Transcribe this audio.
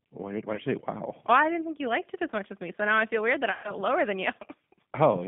Why did, why'd you say wow? Well, I didn't think you liked it as much as me, so now I feel weird that I it lower than you. oh